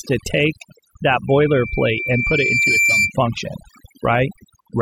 to take that boilerplate and put it into its own function, right?